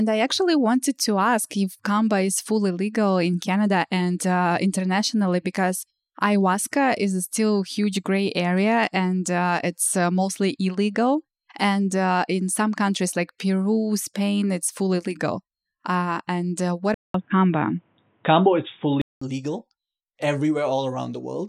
I actually wanted to ask if Kambo is fully legal in Canada and uh, internationally because ayahuasca is still a huge gray area and uh, it's uh, mostly illegal. And uh, in some countries like Peru, Spain, it's fully legal. Uh, and uh, what about Kamba? Kambo is fully legal everywhere all around the world.